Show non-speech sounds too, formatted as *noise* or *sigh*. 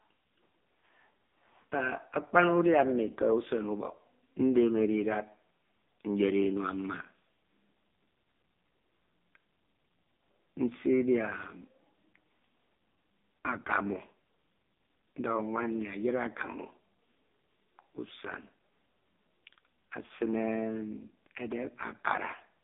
Akpan udia ke usen ubọk ndemede idap nyed inua mma *hesitation* nsidia akam. Ndọhọ nwan nni eyid akam ke usan esine edep akara.